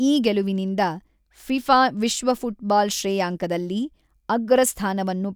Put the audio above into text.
ಈ ಗೆಲುವಿನಿಂದ ಫಿಫಾ ವಿಶ್ವ ಫುಟ್ಬಾಲ್ ಶ್ರೇಯಾಂಕದಲ್ಲಿ ಅಗ್ರ ಸ್ಥಾನವನ್ನು